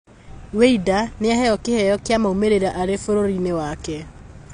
Wĩinda nĩaheyo kĩheyo kĩa maumĩrĩra arĩ bũrũriinĩ wake.